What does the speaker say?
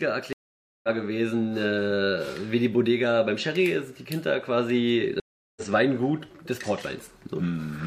Erklärung war gewesen, äh, wie die Bodega beim Sherry ist die Kinder quasi das Weingut des Portweins. So. Mhm.